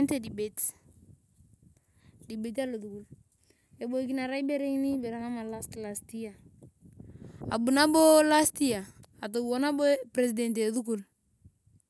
edebate esokul eboikin abu nabo last year atowo president esukul